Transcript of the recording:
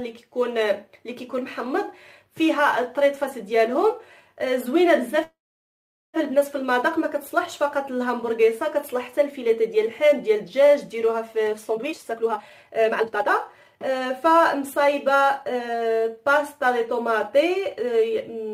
اللي كيكون اللي كيكون محمض فيها الطريط فاس ديالهم آه، زوينه بزاف البنات في المذاق ما كتصلحش فقط للهامبورغيسه كتصلح حتى الفيليته ديال اللحم ديال الدجاج ديروها في ساندويتش تاكلوها آه، مع البطاطا آه، فمصايبه باستا لي طوماطي